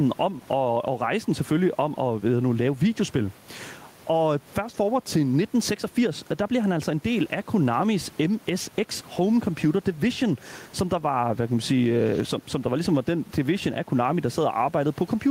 om, og, og rejsen selvfølgelig, om at ved nu, lave videospil. Og først forward til 1986, øh, der bliver han altså en del af Konamis MSX Home Computer Division, som der var, hvad kan man sige, øh, som, som der var ligesom var den division af Konami, der sad og arbejdede på